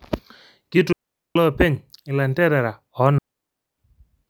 Kitumiya ilopeng ilanterera onare